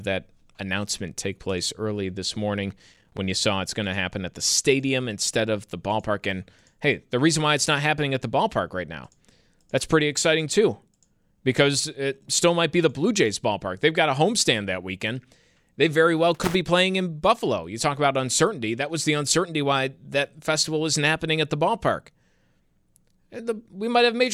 that announcement take place early this morning when you saw it's going to happen at the stadium instead of the ballpark. And hey, the reason why it's not happening at the ballpark right now, that's pretty exciting too because it still might be the Blue Jays ballpark. They've got a homestand that weekend. They very well could be playing in Buffalo. You talk about uncertainty. That was the uncertainty why that festival isn't happening at the ballpark. The, we might have Major